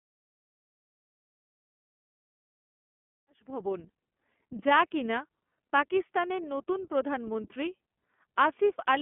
হামলার লক্ষ্য এক ব্লক দূরের একটি বাসভবন, যা কিনা পাকিস্তানের নতুন প্রধানমন্ত্রী আসিফ আলী